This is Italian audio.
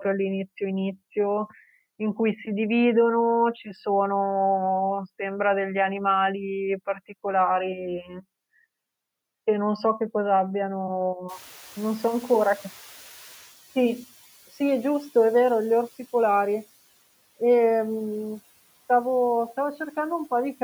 all'inizio inizio, in cui si dividono, ci sono, sembra, degli animali particolari che non so che cosa abbiano, non so ancora che sì, sì, è giusto, è vero, gli orsi polari. Ehm, stavo, stavo cercando un po' di